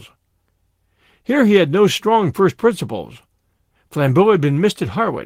Here he had no strong first principles. Flambeau had been missed at Harwich,